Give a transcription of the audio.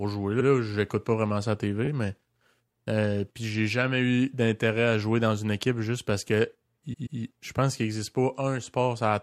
jouer là, j'écoute pas vraiment ça à TV, mais. Euh, puis j'ai jamais eu d'intérêt à jouer dans une équipe juste parce que je pense qu'il n'existe pas un sport sur la